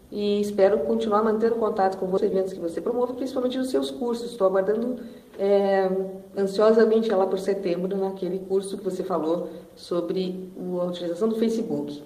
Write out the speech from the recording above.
e espero continuar mantendo contato com você eventos que você promove, principalmente nos seus cursos. Estou aguardando é, ansiosamente lá por setembro, naquele curso que você falou sobre a utilização do Facebook.